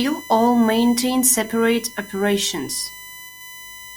all maintain separate operations.